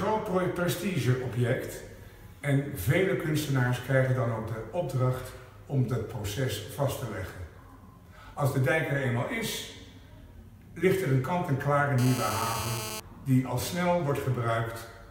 groot prestigeobject en vele kunstenaars krijgen dan ook de opdracht om dat proces vast te leggen. Als de dijk er eenmaal is, ligt er een kant-en-klare nieuwe haven die al snel wordt gebruikt